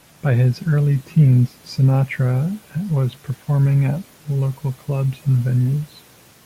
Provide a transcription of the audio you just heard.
By his early teens, Sinatra was performing at local clubs and venues.